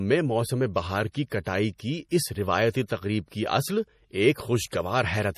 میں موسم بہار کی کٹائی کی اس روایتی تقریب کی اصل ایک خوشگوار حیرت